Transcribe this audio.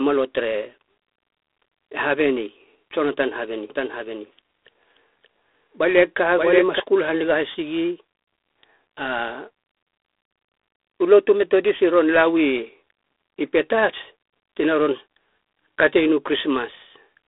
tanamalo tere habeni, jonathan habeni. Ba lia e kag ba lia e ma skul haniga has gi. u lotu methodist i ron lauu i petats tina ron katein u krismas,